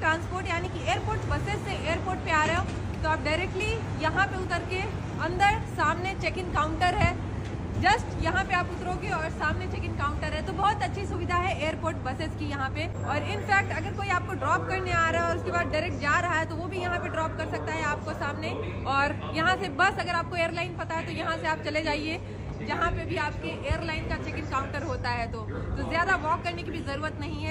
transport यानी कि airport buses से एयरपोर्ट पे आ रहे हो तो आप डायरेक्टली यहाँ पे उतर के अंदर सामने चेक इन काउंटर है जस्ट यहाँ पे आप उतरोगे और सामने चेक इन काउंटर है तो बहुत अच्छी सुविधा है एयरपोर्ट बसेस की यहाँ पे और इनफैक्ट अगर कोई आपको ड्रॉप करने आ रहा है और उसके बाद डायरेक्ट जा रहा है तो वो भी यहाँ पे ड्रॉप कर सकता है आपको सामने और यहाँ से बस अगर आपको एयरलाइन पता है तो यहाँ से आप चले जाइए जहाँ पे भी आपके एयरलाइन का चेक इन काउंटर होता है तो तो ज़्यादा वॉक करने की भी ज़रूरत नहीं